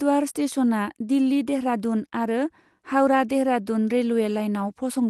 स्टेसना दिल्ली देहरादून आरो हावड़ा देहरादून रेलवे लाइनाव